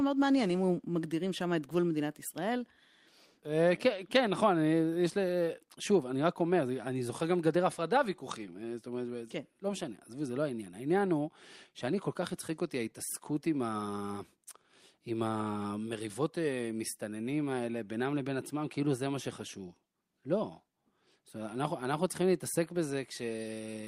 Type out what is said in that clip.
מאוד מעניין, אם הוא מגדירים שם את גבול מדינת ישראל. אה, כן, כן, נכון, אה, יש ל... שוב, אני רק אומר, אני זוכר גם גדר הפרדה ויכוחים, זאת אומרת, כן. לא משנה, עזבי, זה לא העניין. העניין הוא שאני כל כך הצחיק אותי ההתעסקות עם ה... עם המריבות מסתננים האלה בינם לבין עצמם, כאילו זה מה שחשוב. לא. זאת אומרת, אנחנו, אנחנו צריכים להתעסק בזה כשקורה